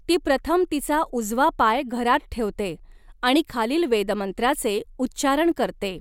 ती प्रथम तिचा उजवा पाय घरात ठेवते आणि खालील वेदमंत्राचे उच्चारण करते.